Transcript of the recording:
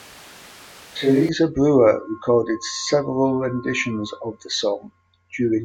Teresa Brewer recorded several renditions of the song during